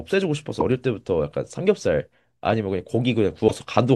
없애주고 싶어서 어릴 때부터 약간 삼겹살 아니면 그냥 고기 그냥 구워서 간도